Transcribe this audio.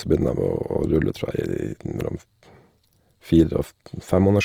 så begynner dem å å rulle, tror jeg, i n når dem fire og f femmånedersalderen.